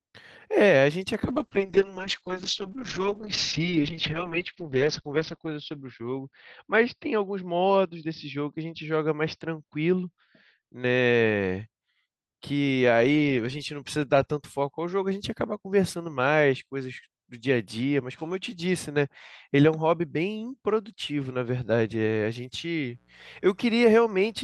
É, a gente acaba aprendendo mais coisas sobre o jogo em si, a gente realmente conversa, conversa coisas sobre o jogo, mas tem alguns modos desse jogo que a gente joga mais tranquilo né? Que aí a gente não precisa dar tanto foco ao jogo, a gente acaba conversando mais, coisas do dia a dia, mas como eu te disse, né? Ele é um hobby bem improdutivo, na verdade. É, a gente. Eu queria realmente